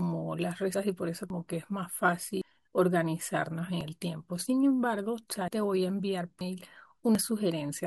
como las recetas y por eso como que es más fácil organizarnos en el tiempo. Sin embargo, sabes te voy a enviar por mail unas sugerencias